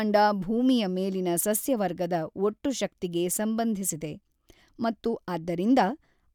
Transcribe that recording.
ಭೂಮಿಯ ಮೇಲಿನ ಸಸ್ಯವರ್ಗದ ಒಟ್ಟು ಶಕ್ತಿಗೆ ಸಂಬಂಧಿಸಿದೆ, ಮತ್ತು ಆದ್ದರಿಂದ,